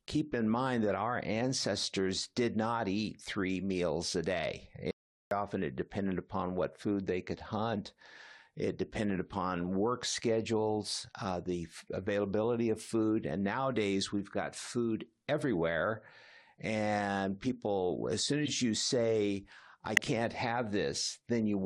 keep in mind that our ancestors did not eat three meals a day. You often it depended upon what food they could hunt. It depended upon work schedules, uh, the f- availability of food. And nowadays we've got food everywhere. And people, as soon as you say, I can't have this, then you